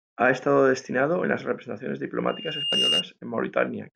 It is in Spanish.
Ha estado destinado en las representaciones diplomáticas españolas en Mauritania,